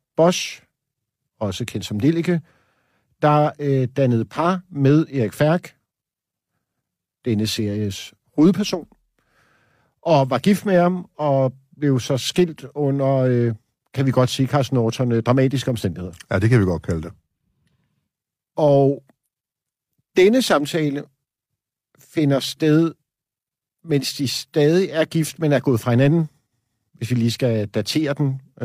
Bosch, også kendt som Lilleke, der øh, dannede par med Erik Færk, denne series hovedperson, og var gift med ham og blev så skilt under øh, kan vi godt sige, Carsten Norton, øh, dramatiske omstændigheder. Ja, det kan vi godt kalde det. Og denne samtale finder sted, mens de stadig er gift, men er gået fra hinanden, hvis vi lige skal datere den,